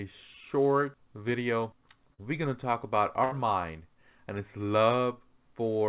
short video. We're going to talk about our mind and its love for